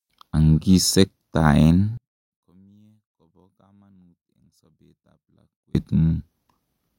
angisektaen komie kobo kamanut en sobet ab lakwetngung